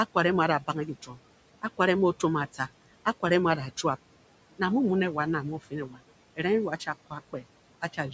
a-kware mu a da a banghe kituom. a-kware mu o-tuom o. a-tca. a-kware mu a. da a chuap. nangmue mu ne wan nang muo-fii ne wan erenghe nyi wo-a-chi a-ko akpe a-chi a-rdi